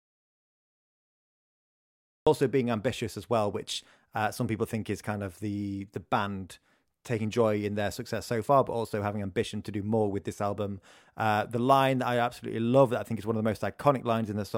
also being ambitious as well, which uh, some people think is kind of the the band taking joy in their success so far, but also having ambition to do more with this album. Uh, the line that I absolutely love, that I think is one of the most iconic lines in the